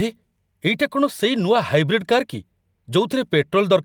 ଏଇଟା କ'ଣ ସେଇ ନୂଆ ହାଇବ୍ରିଡ୍ କାର୍ କି ଯୋଉଥିରେ ପେଟ୍ରୋଲ୍